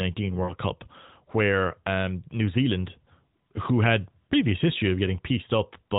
World Cup, where um, New Zealand who had previous history of getting pieced up